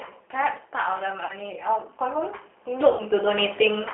perhaps part of the money I'll confirm look into donating